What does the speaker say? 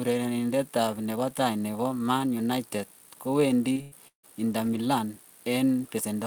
Urerenindetab nebo tai nebo Man Utd kowendi Inter Milan en besendo.